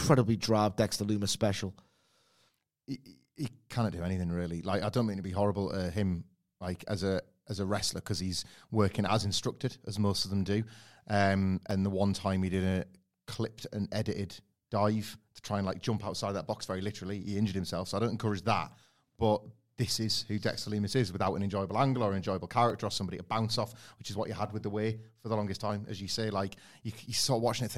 incredibly drab Dexter Loomis special. He, he cannot do anything really. Like, I don't mean to be horrible to him, like as a as a wrestler, because he's working as instructed, as most of them do. Um, and the one time he did a clipped and edited dive to try and like jump outside that box very literally, he injured himself. So I don't encourage that. But this is who Dexter Loomis is without an enjoyable angle or an enjoyable character or somebody to bounce off, which is what you had with The Way for the longest time. As you say, like, you, you start watching it